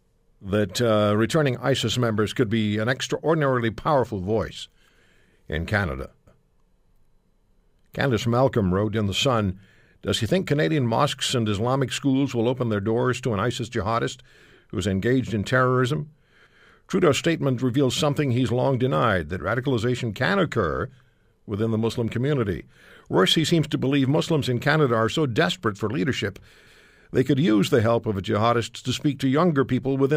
that uh, returning ISIS members could be an extraordinarily powerful voice in Canada. Candice Malcolm wrote in The Sun Does he think Canadian mosques and Islamic schools will open their doors to an ISIS jihadist who's engaged in terrorism? Trudeau's statement reveals something he's long denied that radicalization can occur within the Muslim community. Worse, he seems to believe Muslims in Canada are so desperate for leadership they could use the help of jihadists to speak to younger people within